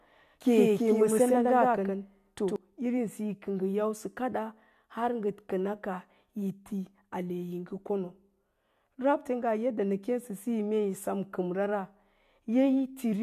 keke ma senda'nga kən, to irin sisi kə ngə yausə kaɗa ngə kəna kaah ale yi ngə kono rabte, ngaa yadd anə kéésasiyi ye yi tirin,